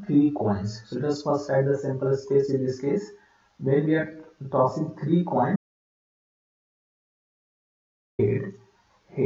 three coins so let's first write the sample space in this case when we are tossing three coins head